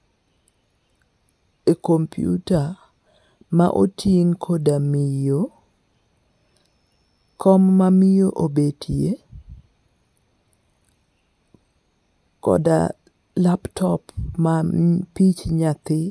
komputa ma oting' koda miyo , kom ma miyo obetie , koda laptop ma pich nyathi